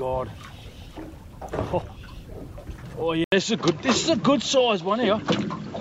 god. Oh, oh yeah, this is a good this is a good size one here.